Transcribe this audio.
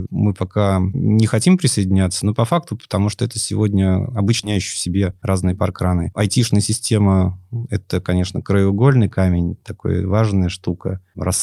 мы пока не хотим присоединяться, но по факту, потому что это сегодня обычный объединяющий в себе разные паркраны. Айтишная система — это, конечно, краеугольный камень, такой важная штука.